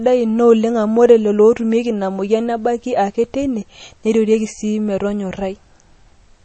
ina oleng amu ore lelo ootumieki ina mweyian nebaki ake teine neirorieki sii metonyorai